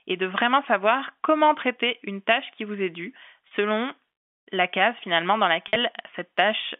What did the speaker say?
et de vraiment savoir comment traiter une tâche qui vous est due selon la case finalement dans laquelle cette tâche